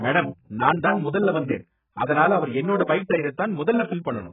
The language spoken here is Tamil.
மேடம்! நான் தான் முதல்ல வந்தேன். அதனால அவர் என்னோட பைக் டயரை தான் முதல்ல ஃபில் பண்ணணும்.